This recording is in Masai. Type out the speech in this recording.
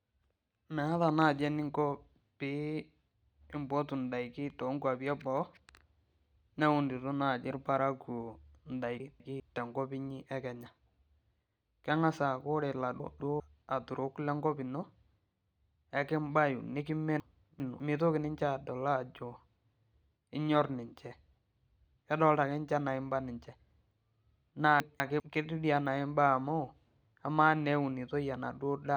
Meeta naaji eninko pee inpotu ndaiki tookwapi eboo neunito naaji irparakuo ndaiki tenkop inyi ekenya ,kengas aaku ore leduo aturok lenkop ino nikimbayu nikimenu .mitoki ninche adol ajo inyor ninche kedolita ake ninche ajo imbaa ninche naa ketii dii ake enaa imbaa amu ama naa amu keunitoi ena duo daa